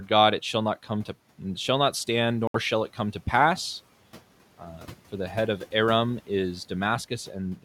God: It shall not come to shall not stand, nor shall it come to pass. Uh, for the head of Aram is Damascus, and